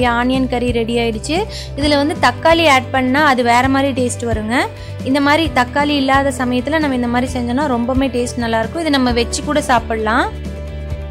onion கறி ready ஆயிடுச்சு இதில் வந்து தக்காளி ஆட் பண்ணால் அது வேறு மாதிரி டேஸ்ட் வருங்க இந்த மாதிரி தக்காளி இல்லாத சமயத்தில் நம்ம இந்த மாதிரி செஞ்சோன்னா ரொம்பவுமே டேஸ்ட் நல்லாயிருக்கும் இது நம்ம வச்சு கூட சாப்பிட்லாம்